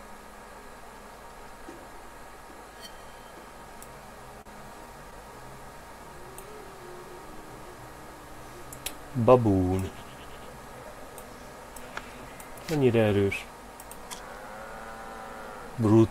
Baboon. Mennyire erős.